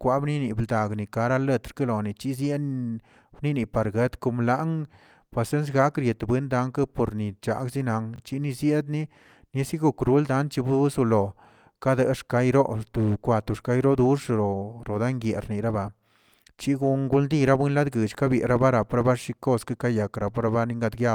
kwa bnini ldag kara letr keroni chian nini pargot parnet pasens gak pargak buen yet porni chagzinan yini siatni nisogo kwel dranch bozolo kade rkairor wikwato xkadexochudo rodangier nirdaraba chiro guldira gurdagak shkabira prab chikoske keyake parbanin yab